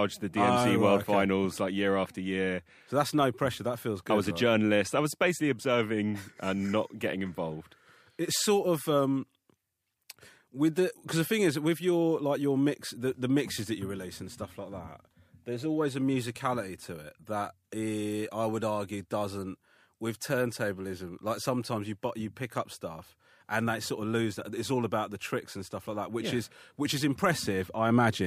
the DMC oh, World okay. Finals like year after year. So that's no pressure. That feels good. I was right? a journalist. I was basically observing and not getting involved. It's sort of. Um, with the because the thing is with your like your mix the, the mixes that you release and stuff like that there's always a musicality to it that it, i would argue doesn't with turntablism like sometimes you but you pick up stuff and they sort of lose that it's all about the tricks and stuff like that which yeah. is which is impressive i imagine